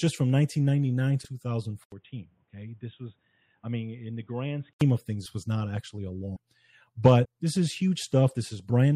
just from 1999 to 2014. Okay. This was, I mean, in the grand scheme of things, this was not actually a long But this is huge stuff. This is brand